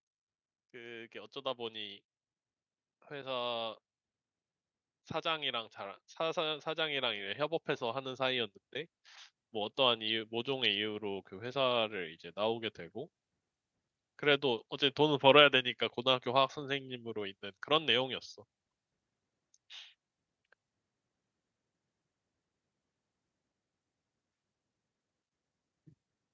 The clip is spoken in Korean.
그게 어쩌다 보니 회사 사장이랑 잘, 사, 사, 사장이랑 이제 협업해서 하는 사이였는데, 뭐 어떠한 이유, 모종의 이유로 그 회사를 이제 나오게 되고, 그래도 어제 돈을 벌어야 되니까 고등학교 화학 선생님으로 있는 그런 내용이었어.